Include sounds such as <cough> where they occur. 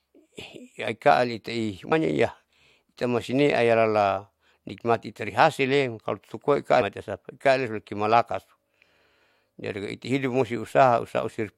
<hesitation> ikalatei umurpanjang <hesitation> tam maisine ai yalala nikmati ihasilrem autukoaikali mati asapa, ikaa roikimalaka <noise> jadi itahidup mosti usaha usaha usiripinan